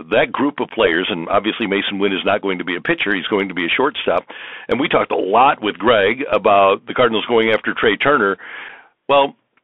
That group of players, and obviously Masyn Winn is not going to be a pitcher, he's going to be a shortstop. And we talked a lot with Greg about the Cardinals going after Trey Turner. Well,